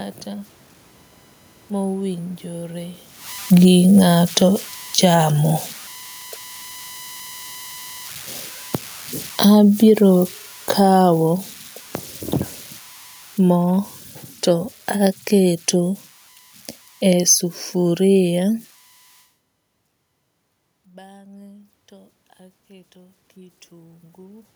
kata mowinjore gi ng'ato chamo. Abiro kawo mo to aketo e sufria. Bang'e to aketo kitungo